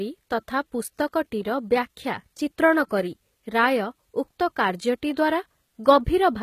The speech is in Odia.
ତଥା ପୁସ୍ତକଟିର ବ୍ୟାଖ୍ୟା ଚିତ୍ରଣ କରି, ରାୟ ଉକ୍ତ କାର୍ଯ୍ୟଟି ଦ୍ୱାରା ଗଭୀର